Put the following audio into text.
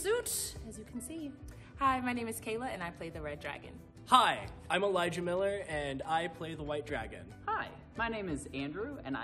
suit, as you can see. Hi, my name is Kayla and I play the Red Dragon. Hi, I'm Elijah Miller and I play the White Dragon. Hi, my name is Andrew and I